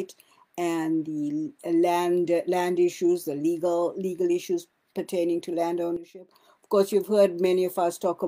and the land land issues, the legal legal issues pertaining to land ownership course, you've heard many of us talk